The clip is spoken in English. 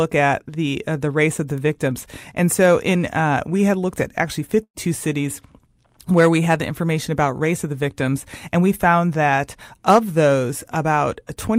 look at the uh, the race of the victims. And so in uh, we had looked at actually 52 cities where we had the information about race of the victims, and we found that of those, about